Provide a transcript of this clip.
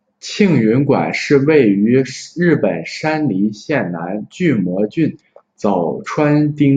庆云馆是位于日本山梨县南巨摩郡早川町